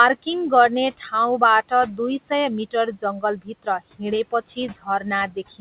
parking गर्ने ठाउँबाट दुई सय मिटर जङ्गलभित्र हिँडेपछि झरना